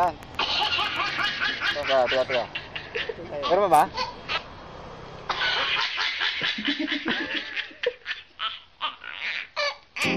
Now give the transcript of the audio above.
Teka, teka, teka. Meron ba ba?